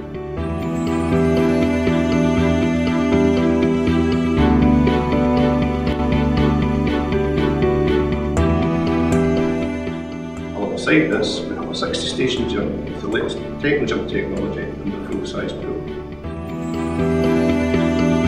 Alongside this, we have a 60 station gym with the latest Technogym technology and a full size pool.